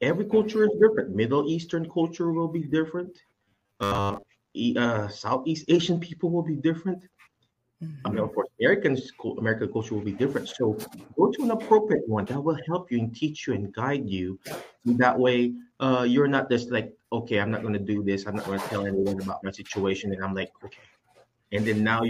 every culture is different. Middle Eastern culture will be different. Uh, uh, Southeast Asian people will be different. Mm-hmm. I mean, mm-hmm. of course, American American culture will be different. So go to an appropriate one that will help you and teach you and guide you. And that way, uh, you're not just like, okay, I'm not going to do this. I'm not going to tell anyone about my situation, and I'm like, okay. And then now